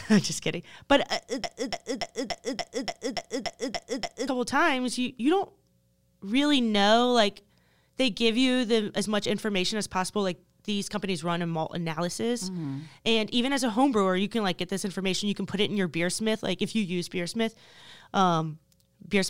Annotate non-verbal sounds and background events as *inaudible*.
*laughs* just kidding. But uh, couple times you you don't really know. Like they give you the as much information as possible. Like these companies run a malt analysis, mm-hmm. and even as a home brewer, you can like get this information. You can put it in your beersmith. Like if you use beersmith, um, beersmith